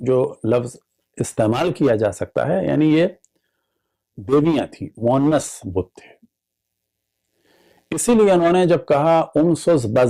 जो लफ्ज इस्तेमाल किया जा सकता है यानी ये देवियां थी मोनस बुत थे इसीलिए उन्होंने जब कहा उमसुस